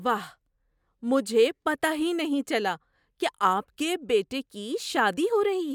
واہ! مجھے پتہ ہی نہیں چلا کہ آپ کے بیٹے کی شادی ہو رہی